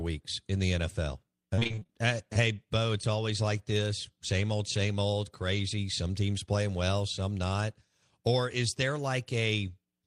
weeks in the NFL? I mean, uh, hey, Bo, it's always like this same old, same old, crazy. Some teams playing well, some not. Or is there like a